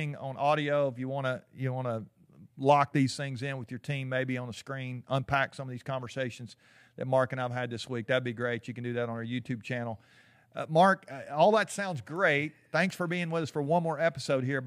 on audio, if you want to you want to lock these things in with your team, maybe on the screen, unpack some of these conversations that Mark and I've had this week. That'd be great. You can do that on our YouTube channel. Uh, Mark, uh, all that sounds great. Thanks for being with us for one more episode here.